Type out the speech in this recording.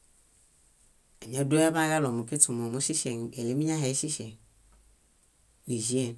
áñadueḃaġaɭo mukiśumo muŝeŝeŋ, ilimiñahe iŝeŝeŋ, níĵeen.